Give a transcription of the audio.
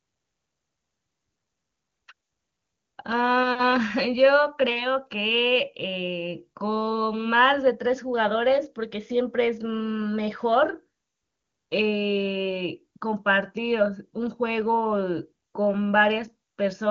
Ah, yo creo que eh, con más de tres jugadores, porque siempre es mejor eh, compartir o- un juego con varias personas